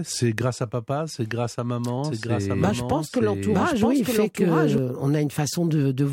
c'est grâce à papa, c'est grâce à maman, c'est... Bah, je pense que l'entourage, oui, fait qu'on a une façon de, de